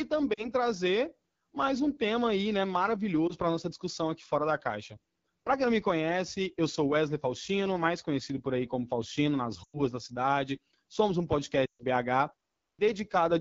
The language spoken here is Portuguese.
também trazer mais um tema aí, né, maravilhoso para nossa discussão aqui fora da caixa. Para quem não me conhece, eu sou Wesley Faustino, mais conhecido por aí como Faustino nas ruas da cidade. Somos um podcast BH dedicado a